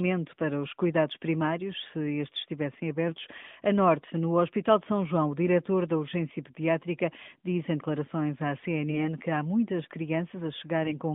para os cuidados primários, se estes estivessem abertos. A Norte, no Hospital de São João, o diretor da urgência pediátrica diz em declarações à CNN que há muitas crianças a chegarem com